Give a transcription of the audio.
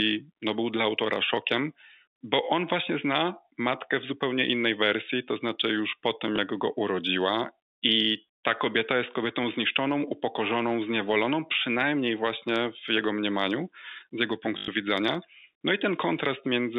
no, był dla autora szokiem, bo on właśnie zna matkę w zupełnie innej wersji, to znaczy już po tym, jak go urodziła. I ta kobieta jest kobietą zniszczoną, upokorzoną, zniewoloną, przynajmniej właśnie w jego mniemaniu, z jego punktu widzenia. No i ten kontrast między